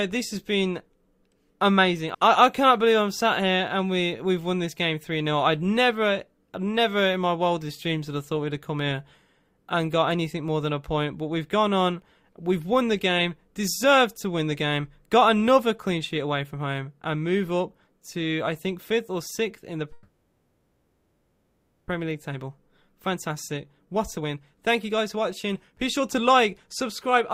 This has been amazing. I, I cannot believe I'm sat here and we, we've won this game 3-0. I'd never never in my wildest dreams that I thought we'd have come here and got anything more than a point. But we've gone on. We've won the game. Deserved to win the game. Got another clean sheet away from home and move up to, I think, 5th or 6th in the Premier League table. Fantastic. What a win. Thank you guys for watching. Be sure to like, subscribe.